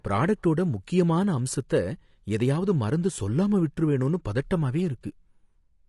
ப்ராடக்டோட முக்கியமான அம்சத்த எதையாவது மறந்து சொல்லாம விட்டுருவேனோனு பதட்டமாவே இருக்கு.